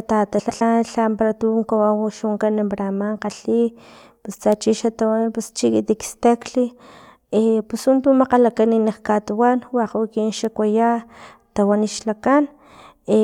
tatatatla lhan- lhan para kawau para aama kgalhi pus para chixan tawan chiekit staklhi i pus untu makgalakan katuwan wakg u waya tawan xlakan,